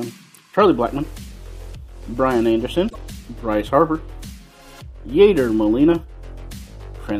Charlie Blackmon, Brian Anderson, Bryce Harper, Yadier Molina,